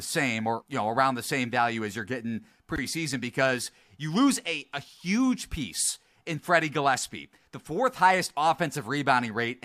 same or you know around the same value as you're getting preseason because you lose a, a huge piece in Freddie Gillespie, the fourth highest offensive rebounding rate